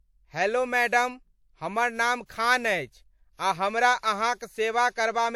hello madam, हमर नाम खान अछि आ हमरा अहाँक सेवा करबा